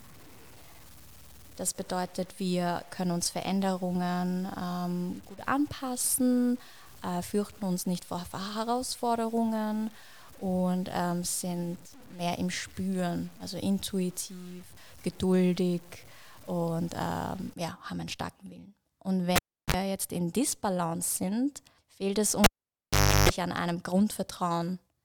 Das bedeutet, wir können uns Veränderungen ähm, gut anpassen, äh, fürchten uns nicht vor Herausforderungen und ähm, sind mehr im Spüren, also intuitiv, geduldig und ähm, ja, haben einen starken Willen. Und wenn wir jetzt in Disbalance sind, fehlt es uns an einem Grundvertrauen